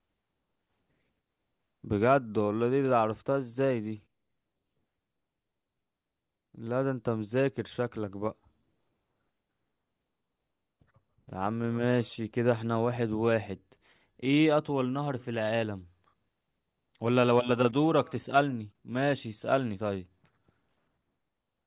بجد والله دي, دي عرفتها ازاي دي لا ده انت مذاكر شكلك بقى يا عم ماشي كده احنا واحد واحد ايه أطول نهر في العالم ولا لا ولا ده دورك تسألني ماشي اسألني طيب